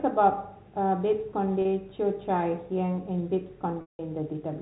about uh Babes Conde Cheo Chai Hiang and Babes Conde in the database